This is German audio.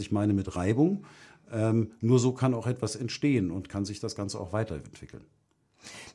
ich meine mit Reibung. Ähm, nur so kann auch etwas entstehen und kann sich das Ganze auch weiterentwickeln.